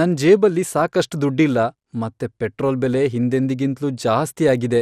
ನನ್ ಜೇಬಲ್ಲಿ ಸಾಕಷ್ಟ್ ದುಡ್ಡಿಲ್ಲ ಮತ್ತೆ ಪೆಟ್ರೋಲ್ ಬೆಲೆ ಹಿಂದೆಂದಿಗಿಂತ್ಲೂ ಜಾಸ್ತಿ ಆಗಿದೆ.